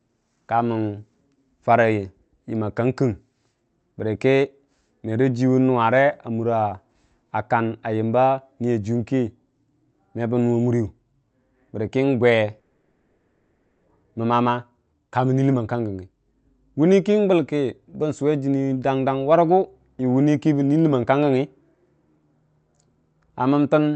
ka mən farə yəm a kang kin bərəkə meri jiwun nuware a kan a yəmba niyajiwuwe ki mebən nuwa murəyu bərəkə gwe məmmama kamən niləmmang kan gəngi wuni ngulki bən suwe jini dang dang warugu yi wuniki bən nu ləmmang kan gəngi a məntən